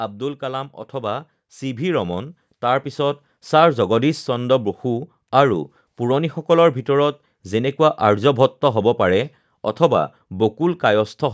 আব্দুল কালাম অথবা C V Raman তাৰপিছত sir Jagadish Chandra Bose আৰু পুৰণি সকলৰ ভিতৰত যেনেকুৱা আৰ্যভট্ট হ'ব পাৰে অথবা বকুল কায়স্থ